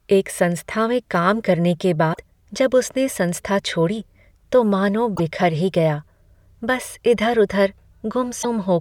एक संस्था में काम करने के बाद जब उसने संस्था छोड़ी तो मानो बिखर ही गया। बस इधर उधर गुमसुम